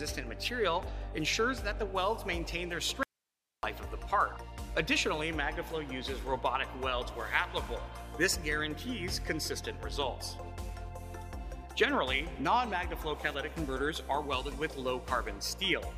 resistant material ensures that the welds maintain their strength life of the part. Additionally, MagnaFlow uses robotic welds where applicable. This guarantees consistent results. Generally, non-MagnaFlow catalytic converters are welded with low carbon steel.